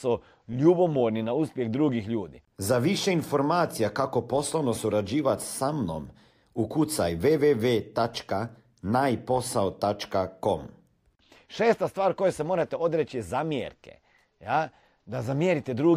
su ljubomorni na uspjeh drugih ljudi. Za više informacija kako poslovno surađivati sa mnom, ukucaj www.najposao.com Šesta stvar koju se morate odreći je zamjerke. Ja? Da zamjerite drugim